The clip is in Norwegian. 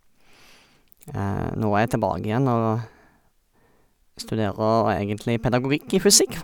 Nå er jeg tilbake igjen, og jeg studerer egentlig pedagogikk i fysikk,